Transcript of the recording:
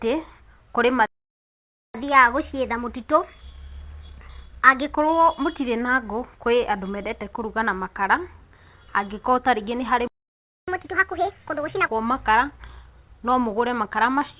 kũrĩ mathiaga gũcietha mũtitũ, angĩkorwo mũtirĩ na ngũ kwĩ andũ mendete kũruga na makara angĩkorwo tarĩngĩ nĩharĩ mũtitũ hakũhĩ, kũndũ gũcinagwo makara nomũgũre makara macio